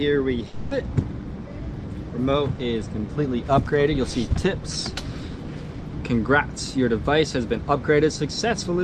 Here we it. Remote is completely upgraded. You'll see tips Congrats, your device has been upgraded successfully.